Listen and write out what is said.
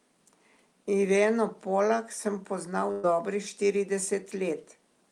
Ireno Polak sem poznal dobrih štirideset let.